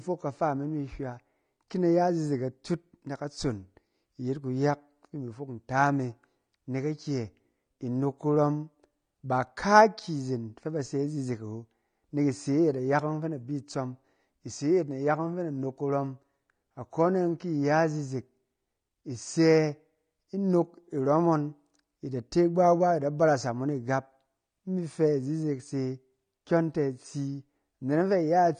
fok kafa me mi hywa. Ki na ya izizek atut na katsong i yet kunak fi imi fok nta me. Nɛk akyɛ i nok kurɔm, ba kakyi zen fɛ ba sɛ izizek awo. Nɛk i se ayɛt nayak ɔng fɛ na bi tsɔm, i se ayɛt nayak ɔng fɛ na nok kurɔm. Akone yɔng ki i ya izizek, i sɛ inok irɔm ngɔn, i da te gbagba, i da barasa mo ne gap. In mi fɛ izizek se kyɔng tɛ itsi, anet ɔng fɛ a ya